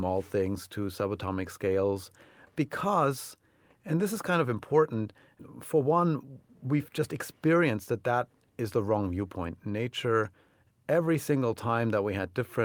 small things, to subatomic scales, because, and this is kind of important, for one, we've just experienced that that is the wrong viewpoint. Nature, every single time that we had different